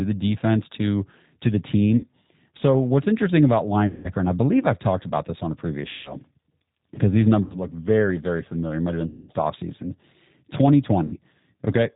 the defense, to to the team. So what's interesting about linebacker, and I believe I've talked about this on a previous because these numbers look very, very familiar. It might have been offseason. 2020. Okay.